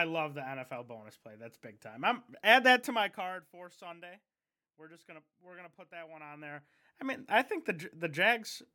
love the NFL bonus play. That's big time. I'm add that to my card for Sunday. We're just gonna we're gonna put that one on there. I mean, I think the the Jags